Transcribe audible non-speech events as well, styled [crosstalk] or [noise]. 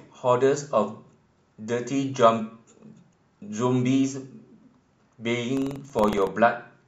hordes of dirty [unintelligible] zombies baying for your blood